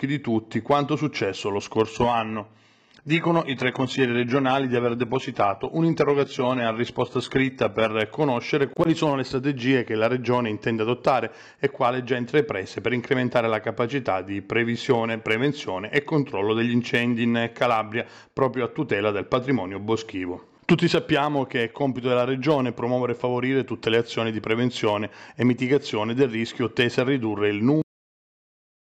di tutti quanto successo lo scorso anno. Dicono i tre consiglieri regionali di aver depositato un'interrogazione a risposta scritta per conoscere quali sono le strategie che la Regione intende adottare e quale già intraprese per incrementare la capacità di previsione, prevenzione e controllo degli incendi in Calabria, proprio a tutela del patrimonio boschivo. Tutti sappiamo che è compito della Regione promuovere e favorire tutte le azioni di prevenzione e mitigazione del rischio tese a ridurre il numero,